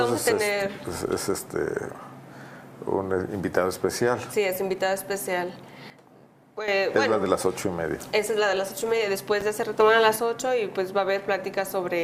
vamos a tener... Este, es, este un invitado especial. Sí, es invitado especial. Pues, es la de las ocho y media. Esa es la de las ocho y media. Después de se retoman a las ocho y pues va a haber pláticas sobre